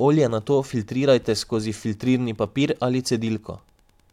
olje nato filtrirajte skozi filtrirni papir ali cedilko.